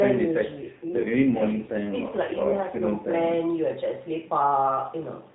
plan Yuji you need to plan seems like you have no plan you are just lepak you know